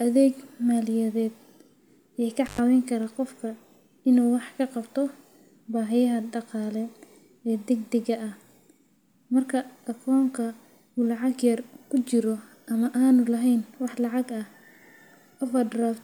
adeeg maaliyadeed oo ka caawin kara qofka inuu wax ka qabto baahiyaha dhaqaale ee degdegga ah. Marka akoonka uu lacag yar ku jiro ama aanu lahayn wax lacag ah, overdraft-ku